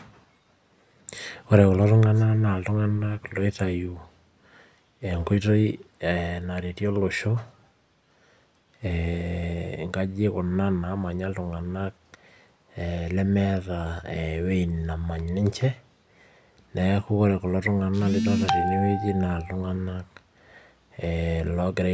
Ore kulo tung'anak naa iltung'anak loitayu enkoitoi naretie olosho, eh inkajijik kuna namanya iltung'anak lemeeta ewei nemany ninche, neeku ore kulo tung'anak lidolta tenewueji naa iltung'anak logira